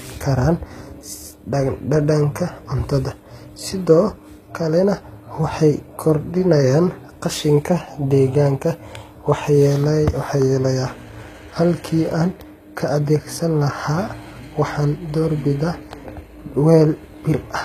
karaan dhadhanka cuntada, sidoo kalena waxay kordhiyaan qashinka deegaanka waxyeelleeya. Halkii aan ka adeegsan lahaa, waxaan doorbidaa weel bir ah,